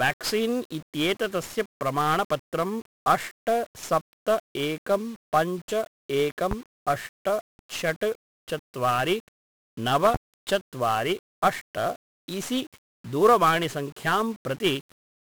vaccine इत्येततस्य प्रमाणपत्रम् अष्ट सप्त एकं पञ्च एकं अष्ट षट्‌ चत्वारि नव चत्वारि अष्ट इसि दूरवाणिसंख्यां प्रति